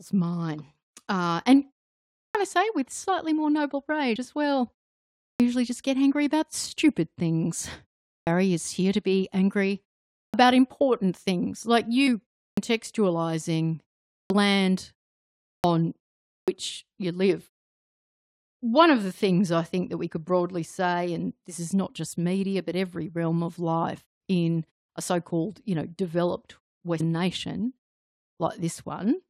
mine. Uh, and kind of say with slightly more noble rage as well. usually just get angry about stupid things. Gary is here to be angry about important things, like you contextualizing the land on which you live. One of the things I think that we could broadly say, and this is not just media, but every realm of life in a so called, you know, developed Western nation like this one,